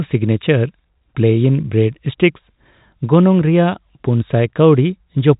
signature plain bread sticks ᱜᱚᱱᱚᱝ ᱨᱮᱭᱟᱜ ᱯᱩᱱᱥᱟᱭ ᱠᱟᱣᱰᱤ